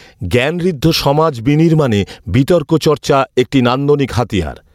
জ্ঞানঋদ্ধ সমাজ বিনির্মাণে বিতর্ক চর্চা একটি নান্দনিক হাতিয়ার